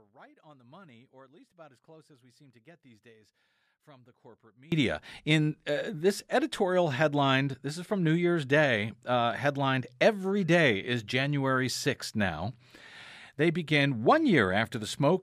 right on the money, or at least about as close as we seem to get these days from the corporate media. In uh, this editorial headlined, this is from New Year's Day, uh, headlined "Every day is January 6th now." They begin one year after the smoke